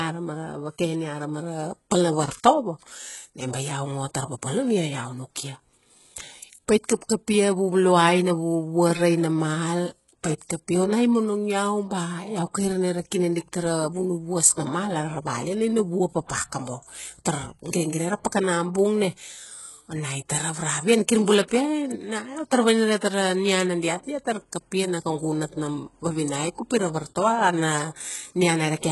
arama ra vaken ia arama ra, pal na vartovo, na ba iau ngo tara papalum io iau nukia. Pait kapkapia, ina viluai ina vuvuvuarai na mal, pait kapia ona i monong iau ba, iau kairene ra kinadik tara vunuvuas na mal ara ra valian, na ina vua papa kobo. Tar girgire ra pakana bung na. Ona itaer ravravian, kir bula pi, na iau tar vaninare tar ra niana tadiat na dia tar kapia na kaugu natna vavinaik upi ra vartovo ana, nian aira